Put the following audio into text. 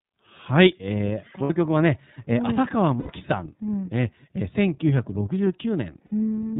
はい、えー、この曲はね、えー、浅川真希さん、うん、えー、1969年